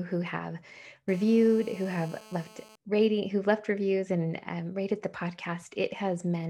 who have reviewed, who have left rating, who left reviews and um, rated the podcast. It has meant